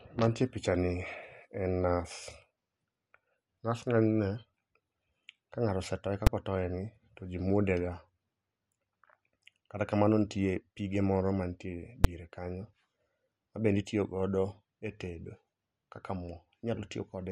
Mantie e pichani en nas. Nas ng'enyne ka ng'ato osetoye kaka otoyeni to ji mwodega. Kata kamano nitie pige moro mantie e diere kanyo ma bende itiyogo e tedo kaka mo. Inyalo tiyogodo